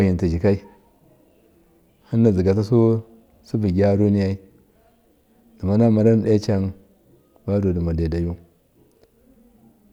zinti jika. Nazigakasu sibugyaruninai dimanama radocunba dimanandaidai